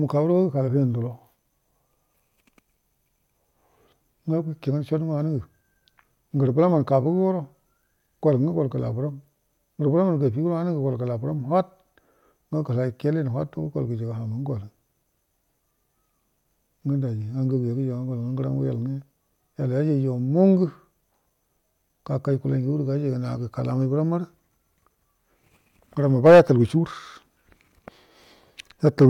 kabər go gəkal huyan ndəlo ngə gəkegan sod ngə wanugu ngərə bəramman kabəgoro gol ngə gol gəla bəram ngərə bərəman gafi goro wanungə gol ngə gol gəla bəram wahd kəlai keleyen wahd dugo gol gəjiga hangə gol gəjəga golə ngəram yol ngə yal yajaiyo mungə gakai kula ngəgu ngəra ba yatalgu sugur yatagə